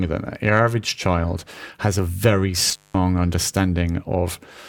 than that, your average child has a very strong understanding of,